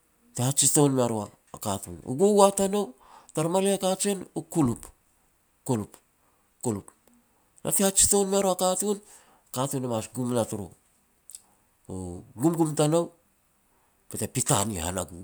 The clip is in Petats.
ti hajitoun mea ru a katun. U gugua tanou, tara malei a kajen, u kulup, kulup, kulup, na ti hajitoun mea ru a katun, katun e mas gum na turu u gumgum tanou be te pita ni han a gu,